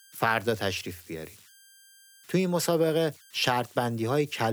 فردا تشریف بیارین تو این مسابقه شرط بندی های کلون